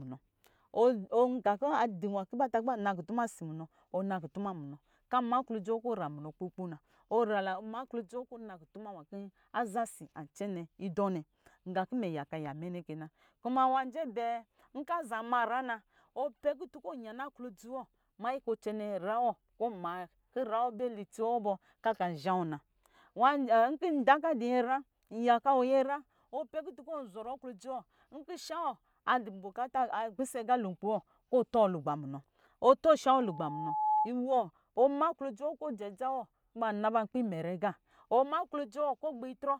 munɔ ɔna kutuma munɔ kan ma aklodzi wɔ kɔ ramunɔ kpo kpo na ma aklodzi wɔ kɔ na kutuma nwa kɔ aza si an cɛnɛ idɔ na nqa kɔ ma yaka ya mɛ nɛ kɛ na. Kuma nwa a sɛ bɛɛ nkaza mara na pɛkutu kɔnyana aklodzi wɔ manyi kɔ ɔcɛnɛ ra wɔ kɔ ma kɔ rawɔ bɛ la itsiwɔ kɔ akan shawɔ na idan kɔ adɔ nyɛra h yana wɔ nyɛra ɔpɛ. Kutu kɔ n zɔrɔ aklodzi wɔ nkɔ shawɔ a dɔ mbokata kɔ tɔ lugba munɔ nɛ tɔ sha wɔ lugba munɔ nɛ tɔ shawɔ lugba munɔ iwɔ ɔ ma aklodzi wɔ kɔ jɛ adza wɔ kɔ ba na nkpi mɛrɛ aqa ɔma aklodzi wɔ kɔ gbɛ idrɔ